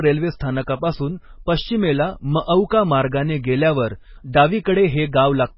Railway स्थानकापासून पश्चिमेला मऔका मार्गाने गेल्यावर डावीकडे हे गाव लागते.